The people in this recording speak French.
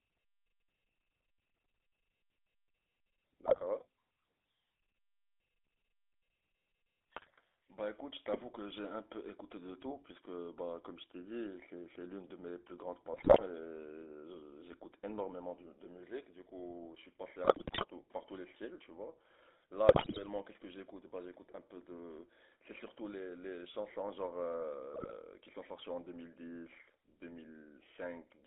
D'accord? Bah écoute, je t'avoue que j'ai un peu écouté de tout, puisque, bah, comme je t'ai dit, c'est, c'est l'une de mes plus grandes passions et je- j'écoute énormément de, de musique. Du coup, je suis passé un peu partout, par tous les styles, tu vois. Là, actuellement, qu'est-ce que j'écoute? Bah, j'écoute un peu de. C'est surtout les, les chansons genre euh, qui sont sorties en deux deux mille mille dix deux mille cinq deux